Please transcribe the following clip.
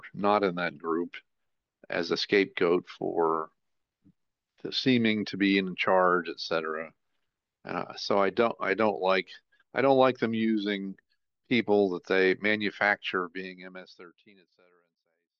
not in that group as a scapegoat for the seeming to be in charge, etc. Uh, so I don't I don't like I don't like them using people that they manufacture being MS-13, et cetera, and say,